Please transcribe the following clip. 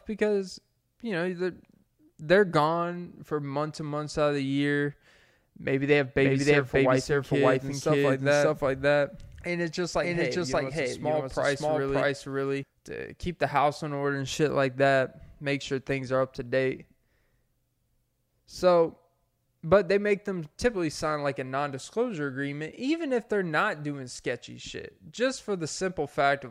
because you know they're, they're gone for months and months out of the year maybe they have babysitter for wife and kids and stuff like that and it's just like, hey, you know, it's a small price really to keep the house in order and shit like that, make sure things are up to date. So, but they make them typically sign like a non disclosure agreement, even if they're not doing sketchy shit, just for the simple fact of